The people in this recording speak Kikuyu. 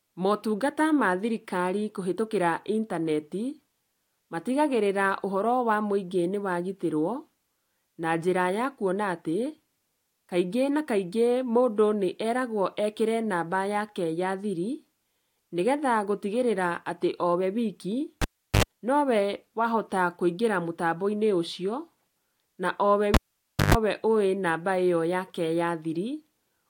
Motungata ma thirikari kũhetũkĩra itaneti matigagĩrĩra ũhoro wa mũingĩ nĩ wagitĩrwo na njĩra ya kuona atĩ, kaingĩ na kaingĩ mũndũ nĩ eragwo ekĩre namba yake ya nĩ getha gũtigĩrĩra atĩ o we wiki nowe wahota kũingĩra mũtambo-inĩ ũcio na owe nowe ũĩ namba ĩo yake ya thiri,